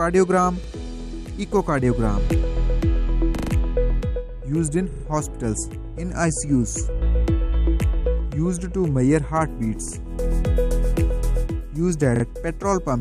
electrocardiogram, echocardiogram used in hospitals, in ICUs, used to measure heartbeats, used at petrol pumps,